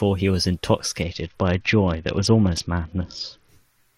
he was intoxicated by a joy that was almost madness.